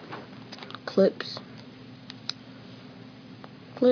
Clips. Clips.